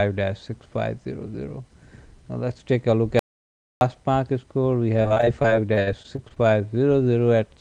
i5-6500. Now let's take a look pass mark score. We have I5-6500 at